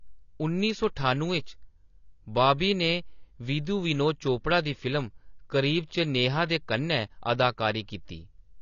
उन्नी सौ ठानुएं च, बाबी ने विधु विनोद चोपड़ा दी फिल्म, करीब च नेहा दे कन्नै अदाकारी कीती।